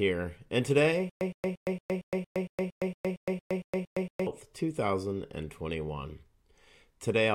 here, and today, 12th, 2021. Today